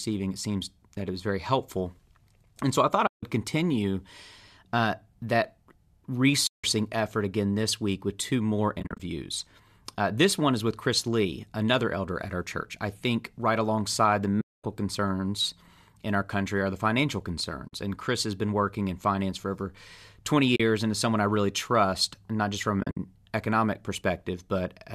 receiving, it seems that it was very helpful. And so I thought would continue uh, that resourcing effort again this week with two more interviews. Uh, this one is with Chris Lee, another elder at our church. I think right alongside the medical concerns in our country are the financial concerns. And Chris has been working in finance for over 20 years and is someone I really trust, not just from an economic perspective, but